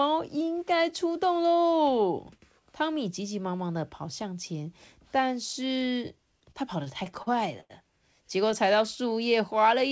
猫应该出动喽！汤米急急忙忙的跑向前，但是他跑得太快了，结果踩到树叶，滑了一